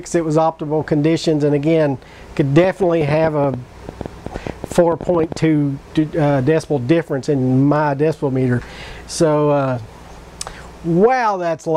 it was optimal conditions. And again, could definitely have a 4.2 uh, decibel difference in my decibel meter. So, uh, wow, that's